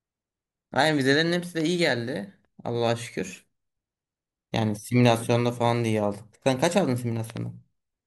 aynen vizelerin hepsi de iyi geldi. Allah'a şükür. Yani simülasyonda falan da iyi aldık. Sen kaç aldın simülasyonda?